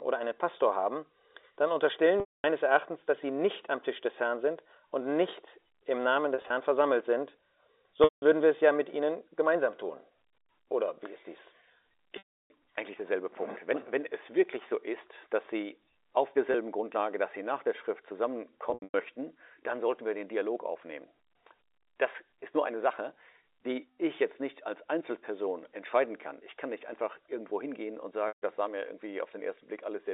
oder einen Pastor haben, dann unterstellen meines Erachtens, dass sie nicht am Tisch des Herrn sind und nicht im Namen des Herrn versammelt sind. Sonst würden wir es ja mit ihnen gemeinsam tun. Oder wie ist dies? eigentlich derselbe Punkt. Wenn, wenn es wirklich so ist, dass sie auf derselben Grundlage, dass sie nach der Schrift zusammenkommen möchten, dann sollten wir den Dialog aufnehmen. Das ist nur eine Sache, die ich jetzt nicht als Einzelperson entscheiden kann. Ich kann nicht einfach irgendwo hingehen und sagen, das sah mir irgendwie auf den ersten Blick alles sehr